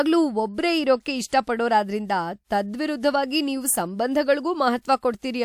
ಒಬ್ರೇ ಇರೋಕ್ಕೇ ಇಷ್ಟಪಡೋರಾದ್ರಿಂದ ತದ್ವಿರುದ್ಧವಾಗಿ ನೀವು ಸಂಬಂಧಗಳ್ಗೂ ಮಹತ್ತ್ವ ಕೊಡ್ತೀರಿ